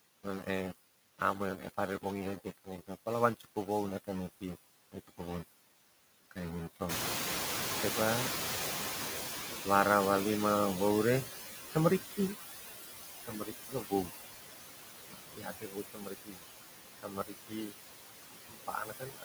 bune nae a bune nae fare la bungi edeku kangento. pala ancuku woun aka nepie, wancuku woun, kangento. Edepa, wara wali ma woure samrikini, samriki ka wou, wati dihi adeku wou samriki. Samriki, mpa'anakan